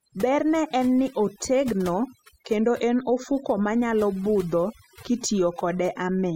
berne en ni otegno kendo en ofuko manyalo budho kitiyo kode aming'a.